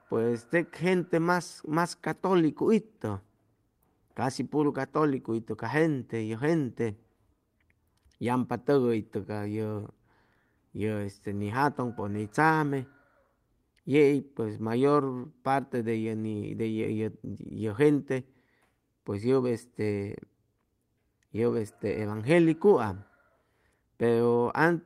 pues teg gente mas mas catʉlicu itʉ casi puru catʉlicu itʉ ca gente yʉ gente yampa tʉgʉ itʉ ca yʉ yʉ ni jatʉŋ pʉn hʉy tzame yei pues mayor parte de ye ni yʉ gente pues yʉb este yʉb este evengelicuam pero antes